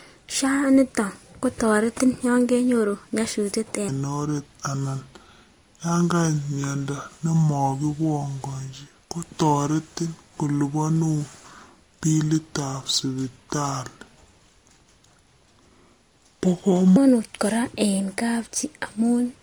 sha niton kotoretin yo kenyoru nyasutiet en oret anan ya kait miondo ne makibongonchi kotoretin kolipanun bilitab sipitali, bo kamanut kora en kapchi amun